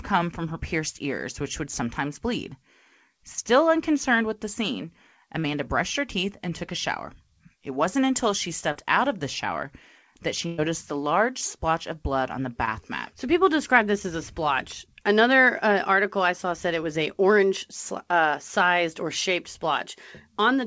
come from her pierced ears, which would sometimes bleed. Still unconcerned with the scene, Amanda brushed her teeth and took a shower. It wasn't until she stepped out of the shower that she noticed the large splotch of blood on the bath mat. So people describe this as a splotch. Another uh, article I saw said it was a orange sl- uh, sized or shaped splotch. On the